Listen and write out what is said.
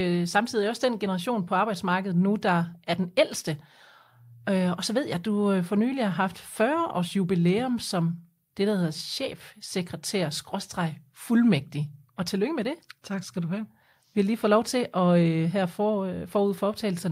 Øh, samtidig også den generation på arbejdsmarkedet nu, der er den ældste. Øh, og så ved jeg, at du øh, for nylig har haft 40 års jubilæum som det, der hedder chefsekretær skråstreg fuldmægtig. Og tillykke med det. Tak skal du have. Vi har lige fået lov til at øh, her for, øh, forud for optagelserne